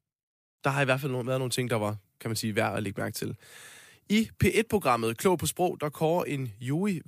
der har i hvert fald været nogle ting, der var, kan man sige, værd at lægge mærke til. I P1-programmet Klog på Sprog, der kårer en jury